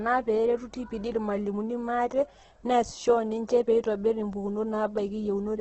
naa peeretu TPD irmalimuni maate, neasisho oninche peeitobirr impukunot naabaiki yeunot